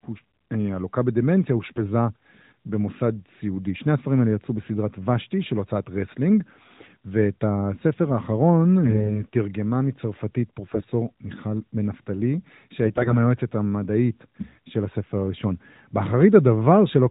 הלוקה בדמנציה, אושפזה. במוסד סיעודי. שני הספרים האלה יצאו בסדרת ושתי של הוצאת רסלינג, ואת הספר האחרון אה, תרגמה מצרפתית פרופסור מיכל בן נפתלי, שהייתה גם היועצת המדעית של הספר הראשון. באחרית הדבר שלא